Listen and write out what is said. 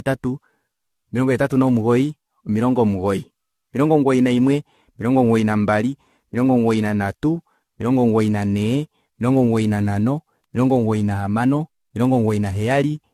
nahetatu omilongo hetatu nomugoyi omilongo omugoyi omilongo omugoyi naimwe omilongo omugoyi nambali omilongo omugoyi nanhatu omilongo mugoyi nanhee omilongo omugoyi nanhano omilongo omugoyi nahamano omilongo omugoyi naheyali